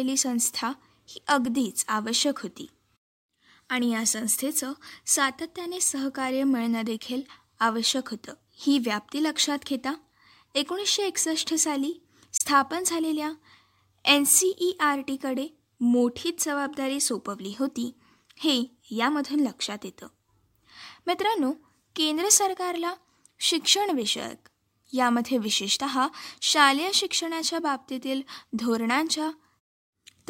संस्था ही अगदीच आवश्यक होती आणि या संस्थेचं सातत्याने सहकार्य मिळणं देखील आवश्यक होतं ही व्याप्ती लक्षात घेता एकोणीसशे एकसष्ट साली स्थापन झालेल्या एन सी ई आर टीकडे मोठीच जबाबदारी सोपवली होती हे यामधून लक्षात येतं मित्रांनो केंद्र सरकारला शिक्षणविषयक यामध्ये विशेषत शालेय शिक्षणाच्या बाबतीतील धोरणांच्या